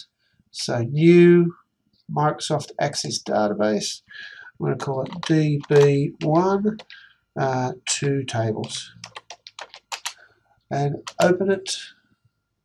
So new Microsoft Access database. I'm going to call it DB1, uh, two tables. And open it.